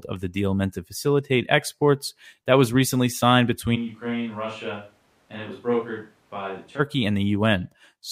of the deal meant to facilitate exports that was recently signed between Ukraine, Russia, and it was brokered by the Turkey and the UN.